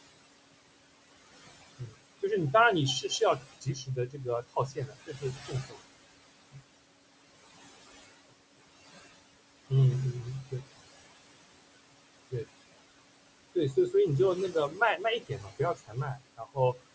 嗯，就是你当然你是是要及时的这个套现的，这是正确的。嗯嗯，嗯，对对对，所以所以你就那个卖卖一点嘛，不要全卖，然后